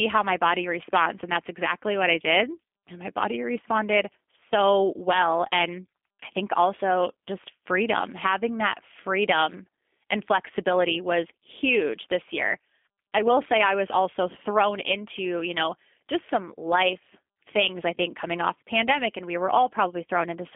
how my body responds. And that's exactly what I did. And my body responded so well. And I think also just freedom, having that freedom and flexibility was huge this year. I will say I was also thrown into, you know, just some life things, I think, coming off pandemic. And we were all probably thrown into some